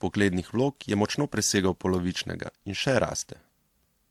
vpoglednih vlog je močno presegel polovičnega in še raste.